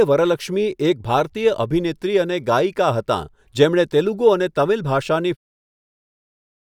વરલક્ષ્મી એક ભારતીય અભિનેત્રી અને ગાયિકા હતાં, જેમણે તેલુગુ અને તમિલ ભાષાની ફિલ્મોમાં કામ કર્યું હતું.